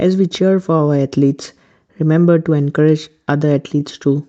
as we cheer for our athletes remember to encourage other athletes too